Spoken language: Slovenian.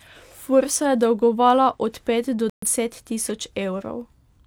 Fursu je dolgovala od pet do deset tisoč evrov.